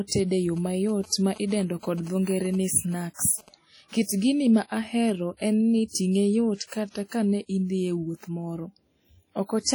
moted e yoo mayot midendo kod dho ngere ni snacks. Kit gini ma ahero en ni ting'e yot kata ka ne idhi e wuoth moro. Ok